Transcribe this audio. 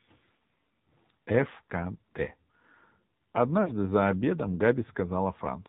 ФКД. Однажды за обедом Габи сказала Францу.